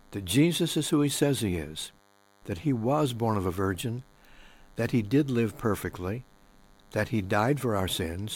that Jesus is who he says he is, that he was born of a virgin, that he did live perfectly, that he died for our sins,